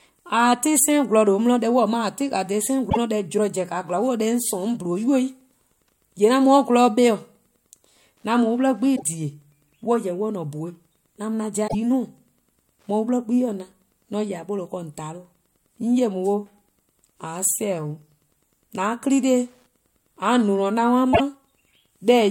a ye 'de same gwlor :due' 'di ti, deh on :ne 'mor-: :a ti-a dha same 'di deh zorn zen-a :naa zorn bo 'on :sorn-a 'on :dle-a 'yi-dih, :yee' 'an mu 'de gwlor ken 'kpa-' 'an mu 'de on 'ble 'gbu+ deh+-dih, an :yeh :ne :bhue' 'an mu 'an 'jeh-a' ti-' 'duo: 'on 'hye an-a' 'gbu+ bo-dih :na, :mor 'on :yeh :nor ken :yee' 'on 'da zorn zen 'o, 'on 'yo on 'o :an seh-' 'o, :an 'kpa 'dee', :ka :on no :an-a' 'nyinor-a :eh, deh :eh